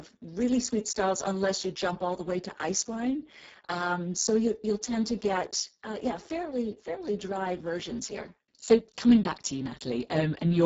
of really sweet styles unless you jump all the way to ice wine. Um, so you you'll tend to get uh, yeah fairly fairly dry versions here. So coming back to you, Natalie, um, and